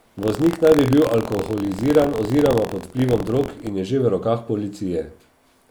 Voznik naj bi bil alkoholiziran oziroma pod vplivom drog in je že v rokah policije.